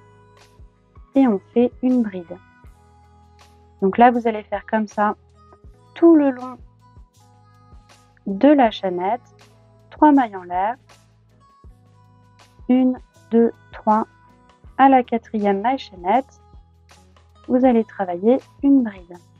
et on fait une bride. Donc là, vous allez faire comme ça tout le long de la chaînette, trois mailles en l'air, une, deux, trois. à la quatrième maille chaînette, vous allez travailler une bride.